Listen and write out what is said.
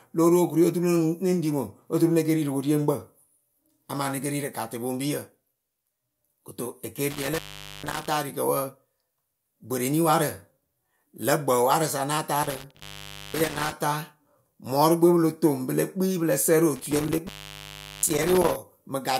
lóo ru okuriyǝ oturu nɨŋ ɖɨ ŋwɨ oturu neke ri rɨ wɨrieŋkpǝ amaa nekerirɨ katɩ poŋpiyǝ. Kɨto ekeriyǝ taa erikǝ wǝǝ bwereniwarǝ, lǝ̌ gbǝ warɨsa náa taa taa, mɔrɨkpɨwe pɨ lo toŋ pɨle kpi pɨlǝ sǝrɨ mɨŋ